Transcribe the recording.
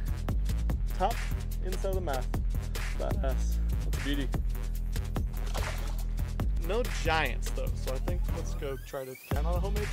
top, inside of the mast. badass. That's a beauty. No giants though, so I think let's go try to catch giant on a homemade